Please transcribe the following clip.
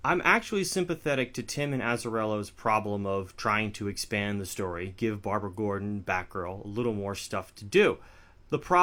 I'm actually sympathetic to Timm and Azzarello's problem of trying to expand the story, give Barbara Gordon, Batgirl, a little more stuff to do. The